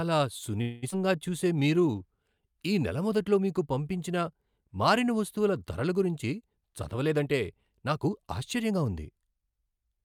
చాలా సునిశితంగా చూసే మీరు ఈ నెల మొదట్లో మీకు పంపించిన మారిన వస్తువుల ధరల గురించి చదవలేదంటే నాకు ఆశ్చర్యంగా ఉంది.